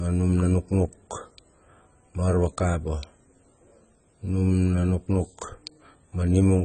Manum na nuknuk, ma arvakapa, num na nuknuk, ma nimugo,